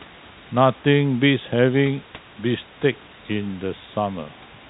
nothing beats having bistake in the summer